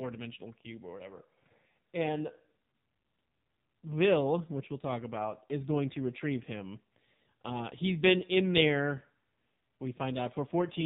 four dimensional cube or whatever and WILLE, which we'll talk about, is going to retrieve him. Uh, he's been in there, we find out, for 14